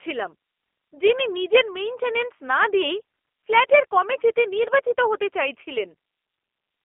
উঠেছিলাম, যিনি নিজের মেইন্টেনেন্স না দিয়েই ফ্ল্যাটের কমিটিতে নির্বাচিত হতে চাইছিলেন!